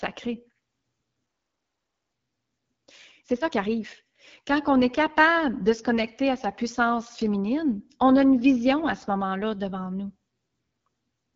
sacré. C'est ça qui arrive. Quand on est capable de se connecter à sa puissance féminine, on a une vision à ce moment-là devant nous.